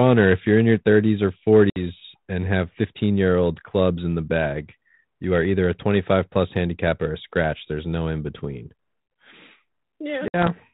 Bronner, if you're in your 30s or 40s and have 15 year old clubs in the bag, you are either a 25 plus handicap or a scratch. There's no in between. Yeah.